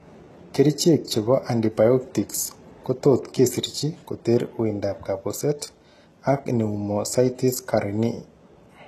Kerichek chebo antibiotics kotot kesirchi koter uindab kabuset, ak pneumocystis carinii